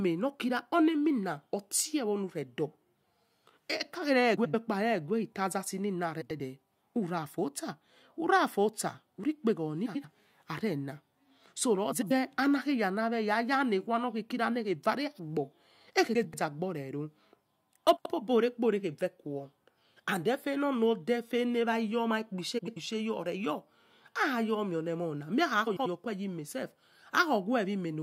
eme orlemina ortse wo lure don. but akha ghue thousand un kalhina vare khe ura fosal, ura fosal. Urekipe gho hira erena. Nozel aya hikhue lighe vare agbo, e ge zagbo re ro. obobo e rekpo mive cuo, efe i no lode effe hi the iyoma iyoma aimona ikpishai ikpishai reyo aine ye mo